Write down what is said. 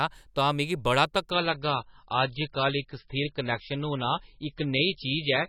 तां मिगी बड़ा धक्का लग्गा । अज्ज-कल, इक स्थिर कनैक्शन होना इक नेही चीज